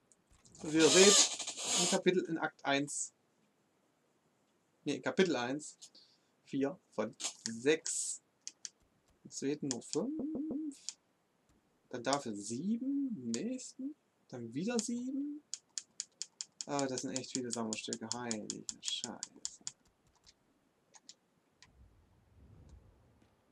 Und wie ihr seht, im Kapitel in Akt 1. Ne, Kapitel 1. 4 von 6. Im zweiten nur 5. Dann dafür 7. Im nächsten. Dann wieder 7. Ah, das sind echt viele Sammlerstücke. Heilige Scheiße.